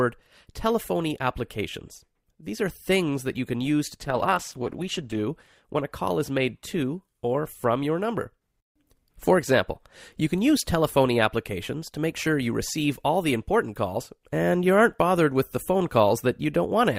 word, telephony applications. These are things that you can use to tell us what we should do when a call is made to or from your number. For example, you can use telephony applications to make sure you receive all the important calls and you aren't bothered with the phone calls that you don't want to